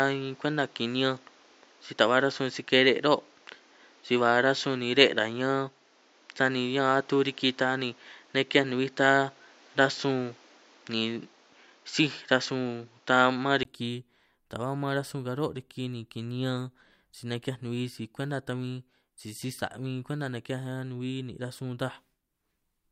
min kwenta kini'ñan si ta ba rasun si kere' ro' si ba rasun ni re' ra'ñan, sani ñan atuj kiri ta ni neki'hiaj nuhui ta rasun ni síj rasun ta man riki, taj ba maan rasun karo' riki ni kini'ñan si neki'hiaj nuhui, si kwenta ta min sisi sa' min kwenta naki'hiaj nuhui nin' rasun taj.